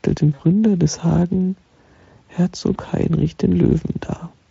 stellt den Gründer des Hagen, Herzog Heinrich den Löwen, dar.